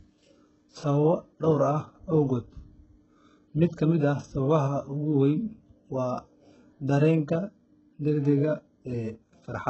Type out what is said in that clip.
sababo dhowr ah awgood. Mid ka mid ah sababaha ugu waaweyn waa dareenka degdegga ah ee farxadda